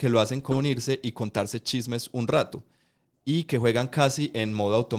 que lo hacen como reunirse y contarse chismes un rato. Y que juegan casi en modo